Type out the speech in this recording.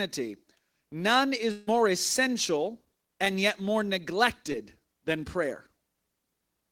none is more essential and yet more neglected than prayer.